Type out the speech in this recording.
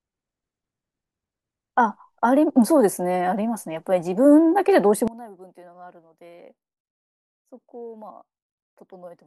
あ、あり、そうですね。ありますね。やっぱり自分だけじゃどうしようもない部分っていうのがあるので、そこをまあ、整えて